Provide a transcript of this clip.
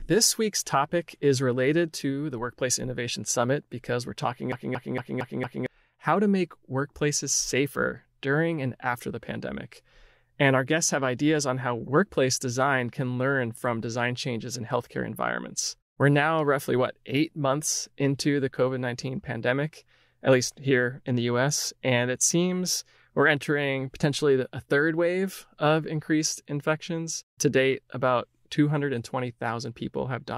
this week's topic is related to the Workplace Innovation Summit because we're talking how to make workplaces safer during and after the pandemic. And our guests have ideas on how workplace design can learn from design changes in healthcare environments. We're now roughly, what, eight months into the COVID 19 pandemic, at least here in the US. And it seems we're entering potentially a third wave of increased infections. To date, about 220,000 people have